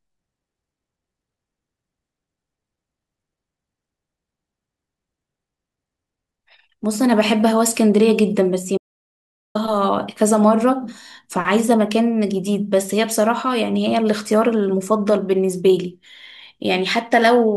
بص انا بحب هوا اسكندريه جدا بس رحتها كذا مره فعايزه مكان جديد بس هي بصراحه يعني هي الاختيار المفضل بالنسبه لي يعني حتى لو